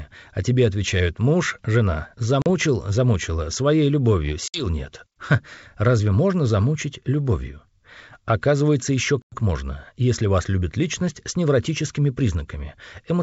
а тебе отвечают «муж, жена». «Замучил, замучила, своей любовью, сил нет». Ха, разве можно замучить любовью? Оказывается, еще как можно, если вас любит личность с невротическими признаками,